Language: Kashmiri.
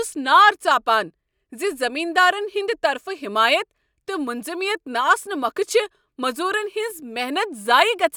نار ژاپان ز زٔمیندارن ہنٛد طرفہٕ حٮ۪مایت تہٕ منظمیت نہٕ آسنہٕ موكھہٕ چھےٚ موٚزوٗرن ہٕنٛز ہنٛز محنت ضایع